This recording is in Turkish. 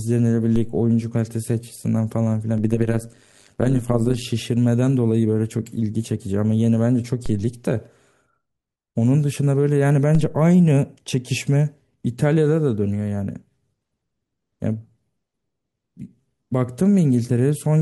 izlenilebilirlik, oyuncu kalitesi açısından falan filan. Bir de biraz bence fazla şişirmeden dolayı böyle çok ilgi çekici ama yeni bence çok iyi lig de. Onun dışında böyle yani bence aynı çekişme İtalya'da da dönüyor yani. Yani baktın mı İngiltere'ye son